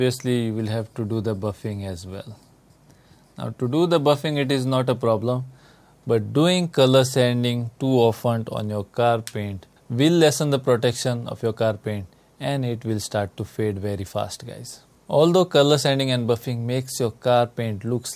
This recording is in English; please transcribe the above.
obviously you will have to do the buffing as well. Now to do the buffing it is not a problem, but doing color sanding too often on your car paint will lessen the protection of your car paint and it will start to fade very fast guys. Although color sanding and buffing makes your car paint looks